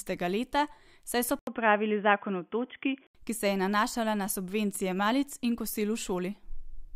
tistega leta, saj so popravili zakon v točki, ki se je nanašala na subvencije malic in kosil v šoli.